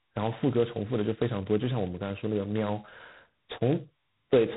然后副歌重复的就非常多，就像我们刚才说那个喵，从对从